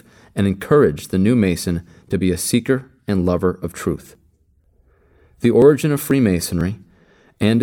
and encourage the new Mason to be a seeker and lover of truth. The origin of Freemasonry and